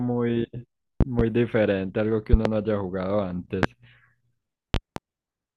muy, muy diferente, algo que uno no haya jugado antes.